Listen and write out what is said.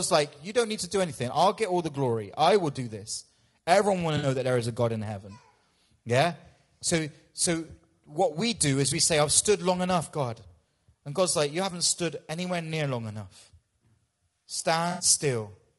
like, you don't need to do anything. I'll get all the glory. I will do this. Everyone want to know that there is a God in heaven. Yeah? So so what we do is we say, I've stood long enough, God. And God's like, You haven't stood anywhere near long enough. Stand still